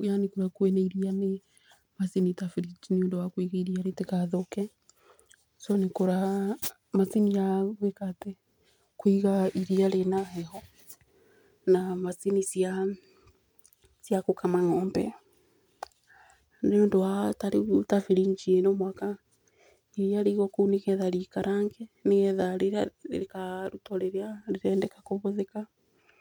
yani kũrĩa kwĩna iria nĩ macini ta fridge nĩ ũndu wa kũiga iria rĩu rĩtigathũke so nĩkũra macini ya gwĩka atĩ kuiga iria rĩna heho na macini cia gũkama ng'ombe. Nĩ ũndũ wa tarĩu ta firinji ĩno mũaka iria rĩigwo kũu nĩ getha rĩikarange nĩ getha rĩkarutwo rĩrĩa rĩrendeka kũbũthĩka.